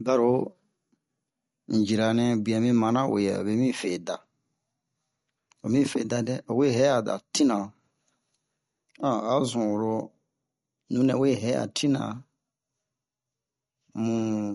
baro un jira nɛ buwɛ mɛ mana u'e yɛ obe mi daa omi fe daabe owe hɛ'a da tinna a o zun oro nunɛ we hɛ'a tinna mu